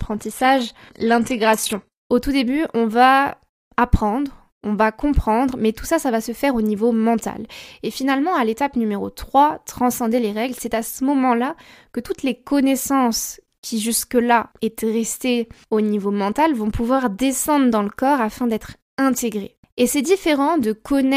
d'apprentissage l'intégration. Au tout début, on va apprendre, on va comprendre, mais tout ça, ça va se faire au niveau mental. Et finalement, à l'étape numéro 3, transcender les règles, c'est à ce moment-là que toutes les connaissances qui jusque-là étaient restés au niveau mental vont pouvoir descendre dans le corps afin d'être intégrés. Et c'est différent de connaître